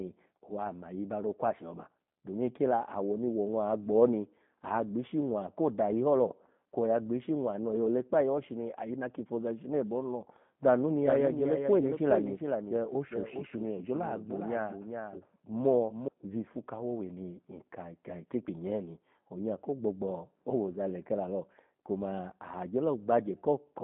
ni owa mayi ro okwashi oma domi. Kila awo ni woongo ya gbo ni agbishi nwa ko da ayi ho lo kwa agbishi no oyole kpa ayi shini ayi naki foza shishini ebe ho lo bya anu ni ya yagye ole kweni ishi la ni then oshoshi shini ogyolo ya gbonya o-mo vifu ka wowe ni nka ga itikpi itikpi nyee in onya ko gbogbo owoza leke la lo kuma aha gyelo bagye ko